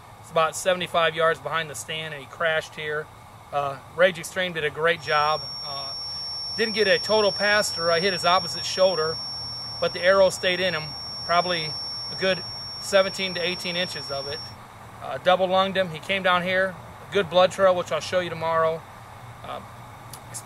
was about 75 yards behind the stand and he crashed here. Uh, Rage Extreme did a great job. Uh, didn't get a total pass or I hit his opposite shoulder, but the arrow stayed in him, probably a good 17 to 18 inches of it. Uh, double lunged him. He came down here, good blood trail, which I'll show you tomorrow. Uh, explain